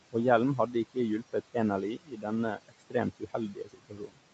Og hjelm hadde ikke hjulpet Enerly i denne ekstremt uheldige situasjonen.